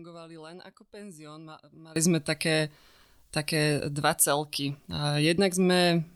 fungovali len ako penzión, mali sme také také dva celky. Jednak sme,